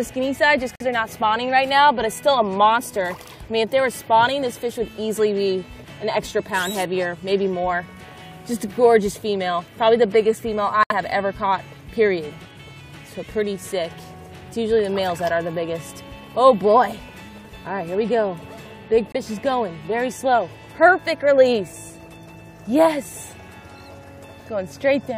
the skinny side just because they're not spawning right now, but it's still a monster. I mean, if they were spawning, this fish would easily be an extra pound heavier, maybe more. Just a gorgeous female. Probably the biggest female I have ever caught, period. So pretty sick. It's usually the males that are the biggest. Oh boy. All right, here we go. Big fish is going, very slow. Perfect release. Yes. Going straight